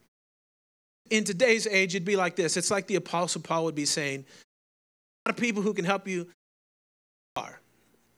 in today's age, it'd be like this it's like the Apostle Paul would be saying, of people who can help you car.